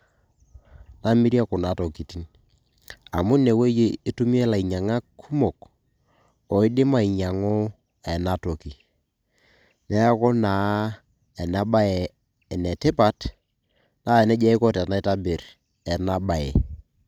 namirie kuna tokitin. Amu ine wuoi itumie ilanyang'ak kumok oidim ainyang'u ena toki. Neeku naa ena baye ene tipat naa neja aiko tenaitobir ena baye.